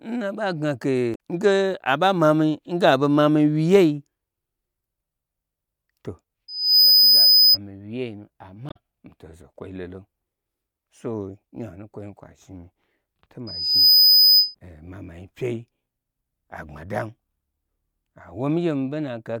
naɓa gnage nge aɓa mami ngeaɓo mami n wyiyei to machige aɓo mami nwyi yei nu amma mito n kwai lolon so nyanu nkwo zhni kwa zhnimi to ma zhni omi ma ma nyi pyei agbmadam awomi ngye mi be n na